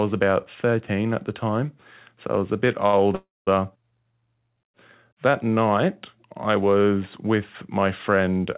was about 13 at the time, so I was a bit older. That night, I was with my friend